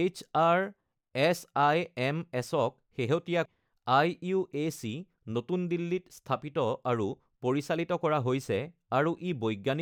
HR এছআইএমএছক শেহতীয়াকৈ IUAC, নতুন দিল্লীত স্থাপিত আৰু পৰিচালিত কৰা হৈছে আৰু ই